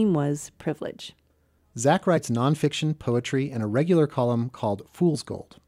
was privilege. Zach writes nonfiction, poetry, and a regular column called Fool's Gold.